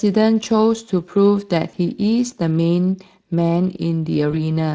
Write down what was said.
president chose to prove that he is the main man in the arena